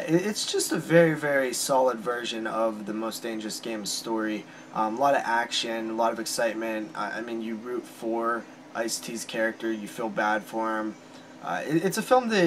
it, it's just a very, very solid version of the Most Dangerous Game story. Um, a lot of action, a lot of excitement. I, I mean, you root for Ice T's character, you feel bad for him. Uh, it, it's a film that